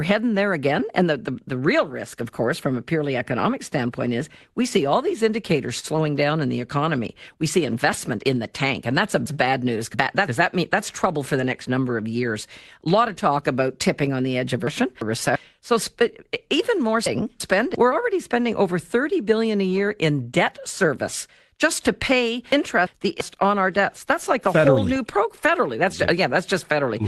heading there again? And the, the, the real risk, of course, from a purely economic standpoint, is we see all these indicators slowing down in the economy. We see investment in the tank, and that's a ba- that's bad news because that mean that's trouble for the next number of years. A lot of talk about tipping on the edge of a recession. So sp- even more spending. We're already spending over thirty billion a year in debt service just to pay the interest on our debts. That's like a federally. whole new pro federally. That's yeah. Just, that's just federally.